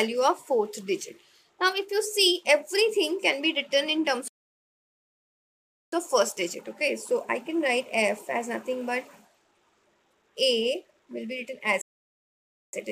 value of fourth digit. Now if you see everything can be written in terms of first digit. Okay. So I can write F as nothing but A will be written as it